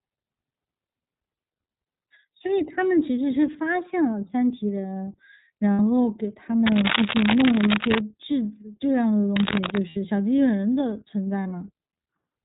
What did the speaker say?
所以他们其实是发现了三体人，然后给他们就是弄了一些质子这样的东西，就是小机器人的存在嘛。